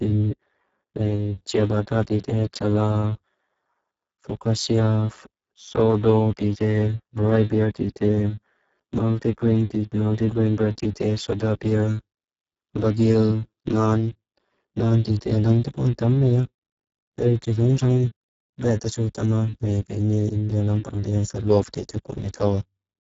cia bata tite, cala, focaccia, sordo tite, rye beer tite, multigrain tite, multigrain bread tite, soda beer, bagiu nan, nan tite adang tepuan tammea.